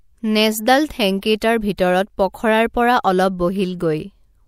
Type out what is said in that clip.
নেজডাল ঠেং কেইটাৰ ভিতৰত পখৰাৰ পৰা অলপ বহিল গৈ